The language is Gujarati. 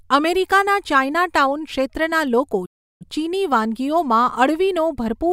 અમેરિકાના ચાઇનાટાઉન ક્ષેત્રના લોકો ચીની વાનગીઓમાં અળવીનો ભરપૂર